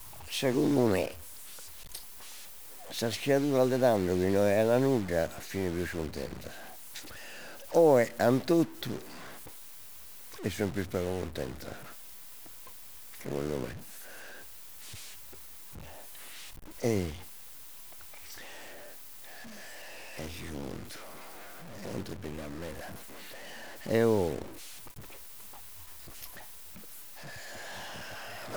Segundu me sas criaduras de tando chi no aian nudda fin pius cuntentas, oe an totu e sun pius pagu cuntentas, segundu me carchi puntu, de puntos bind'at meda, eo